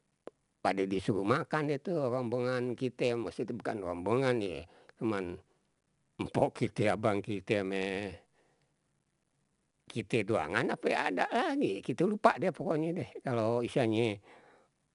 pade disuruh makan deh tu rombongan kite, maksudnya bukan rombongan ye, cuma mpok kite, abang kite, ame kite doangan ape ada lagi, kita lupa deh pokoknya deh. Kalau istilahnye